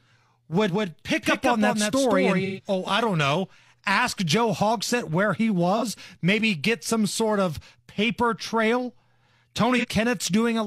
would pick up on that story and, oh, I don't know, ask Joe Hogsett where he was, maybe get some sort of paper trail. Tony Kennett's doing a